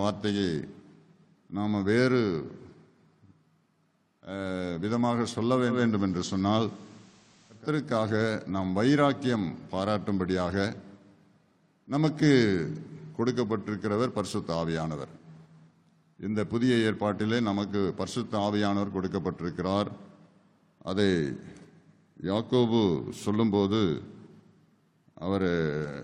வார்த்தையை நாம் வேறு விதமாக சொல்ல வேண்டும் என்று சொன்னால் கத்தருக்காக நாம் வைராக்கியம் பாராட்டும்படியாக நமக்கு கொடுக்கப்பட்டிருக்கிறவர் பரிசுத்த ஆவியானவர் இந்த புதிய ஏற்பாட்டிலே நமக்கு பரிசுத்த ஆவியானவர் கொடுக்கப்பட்டிருக்கிறார் அதை யாக்கோபு சொல்லும்போது அவர்